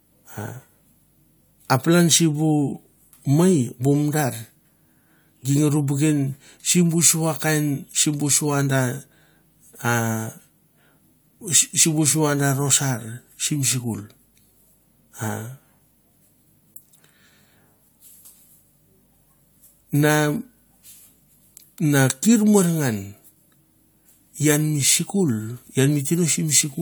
A palan simbu mei bu mandar gi nga rumbuken sim sua kain si bu sua da a simbu sua da rosar sim sikul na na kir morngan ian mi sikul ian mi tino sim sikul